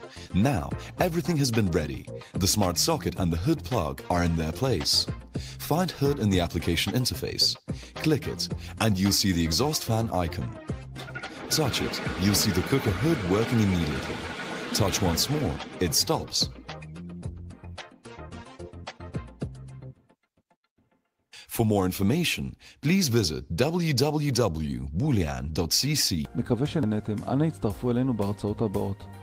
Now, everything has been ready. The smart socket and the hood plug are in their place. Find hood in the application interface. Click it, and you'll see the exhaust fan icon. Touch it, you'll see the cooker hood working immediately. Touch once more, it stops. For more information, please visit www.wulian.cc. מקווה שנהנתם, אנא הצטרפו אלינו בהרצאות הבאות.